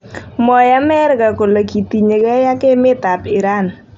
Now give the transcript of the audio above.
Mwoe Amerika kole kitinyegei ak emet ap Iran.